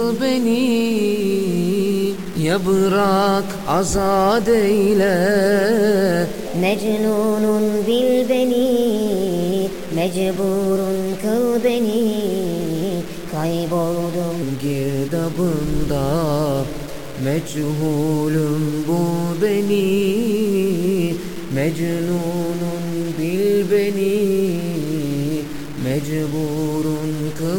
beni ya bırak azad eyle Mecnunun bil beni Mecburun kıl beni Kayboldum girdabında Meçhulüm bul beni Mecnunun bil beni Mecburun